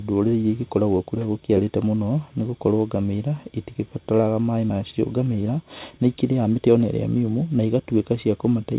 ndũrĩrĩ iria igĩkoragwo kũrĩa gũkiarĩte mũno, nĩ gũkorwo ngamĩra, itigĩbataraga maaĩ nacio ngamĩra nĩ ikĩrĩaga mĩtĩ ona ĩrĩa mĩũmũ, na igatuĩka cia kũmateithia